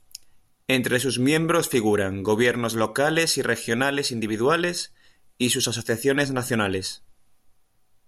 Entre sus miembros figuran gobiernos locales y regionales individuales y sus asociaciones nacionales.